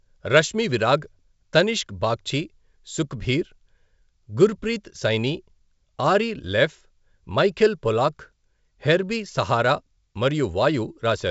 రష్మీ Virag, Tanishk Bagchi, Sukhbir, Gurpreet Saini, Ari Leff, Michael Pollack, Herbie Sahara మరియు వాయు రాశారు.